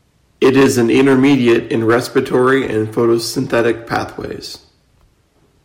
It is an intermediate in respiratory and photosynthetic pathways.